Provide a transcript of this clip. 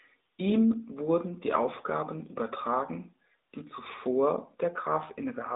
Ihm wurden die Aufgaben übertragen, die zuvor der Graf innegehabt